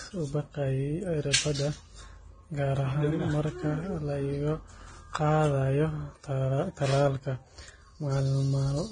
u baqayay cirbadda, gaar ahaan marka la iga qaadayo tallaalka.